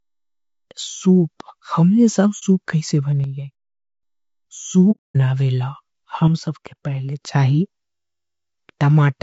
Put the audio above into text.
हमने सब सूप कैसे बने याई सूप बनावेला हम सबके। पहले चाहिए टमाटर